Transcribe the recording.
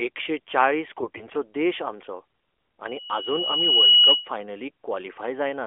एकशे चाळीस कोटिंचो देश आमचो, आनी आजून आमी वर्ल्ड कप फायनलीक क्वॉलिफाय जायनात.